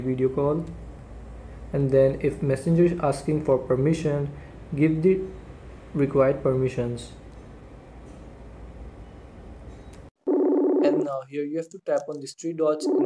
video call and then if messenger is asking for permission give the required permissions and now here you have to tap on these three dots in